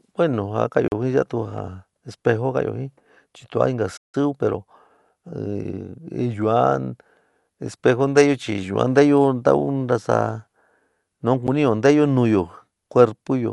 Bueno ja ka'anyo jin yaátu ja espejo ka'anyo jɨn chi tuám inka siwi pero yuan espejo nteéyo chi yuan nteyo in ta'u ntasa nu kunɨ'ó nteéyo nuúyo cuerpu- yo